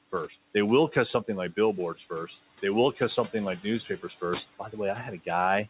first. They will cuss something like billboards first. They will cuss something like newspapers first. By the way, I had a guy,